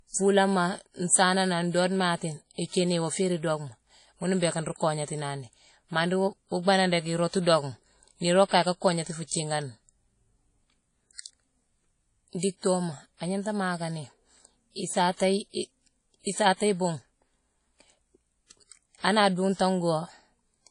fuulama, nsaananowu, ndoode maati, ithiini, iwoo féérine dockma. Ghuna mbhiiké nruu kognééti naani. Maa nii wuu baadane déck irootu dockma, niir woo kaye ka koognééti fuu thiigane. Dick tooma, agniinté mhaakani isaaté- i- isaaté ibhuugh. Ane a duuntane gwoo